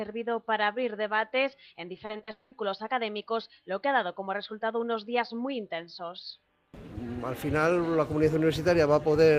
servido para abrir debates en diferentes círculos académicos, lo que ha dado como resultado unos días muy intensos. Al final la comunidad universitaria va a poder